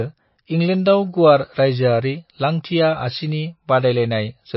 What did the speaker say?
इंग्लैंडाव गुवार रायजोआरि लांथिया-आसिनि बादायलायनाय